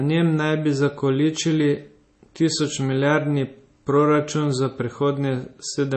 njem naj bi zakoličili tisočmilijardni proračun za prihodnje